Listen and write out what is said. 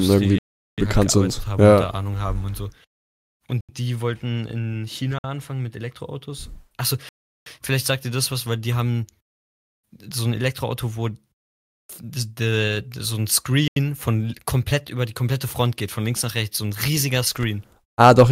irgendwie bekannt sind. haben ja. und da Ahnung haben und so. Und die wollten in China anfangen mit Elektroautos. Achso, vielleicht sagt ihr das was, weil die haben so ein Elektroauto, wo so ein Screen von komplett über die komplette Front geht, von links nach rechts, so ein riesiger Screen. Ah, doch,